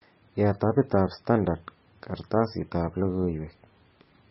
yaat apit ab standard kartasit ab logoiwek